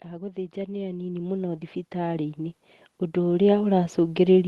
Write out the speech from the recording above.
a gũthĩnja nĩ anini mũno thibitari-inĩ, ũndũ ũrĩa ũracũngĩrĩria